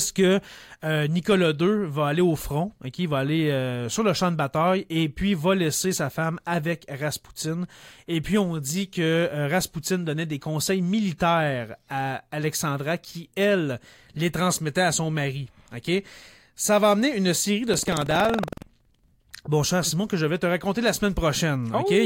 est-ce que euh, Nicolas II va aller au front, ok, il va aller euh, sur le champ de bataille et puis va laisser sa femme avec Raspoutine. Et puis on dit que euh, donnait des conseils militaires à Alexandra qui, elle, les transmettait à son mari. ok. Ça va amener une série de scandales. Bon, cher Simon, que je vais te raconter la semaine prochaine. ok. Il